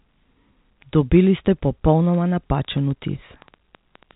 Dobili ste popolnoma napačen vtis.